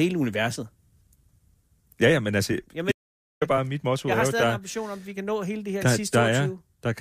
hele universet. Ja, ja, men altså, Jamen, bare, at mit motto er der... Jeg har stadig en ambition om, at vi kan nå hele det her der, sidste der 20. er, der er